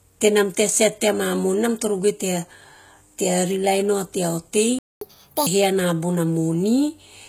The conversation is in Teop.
Temam tea sa`et tea mamo`on enam toro goe tea relai nao tea otei tea he ana bona moni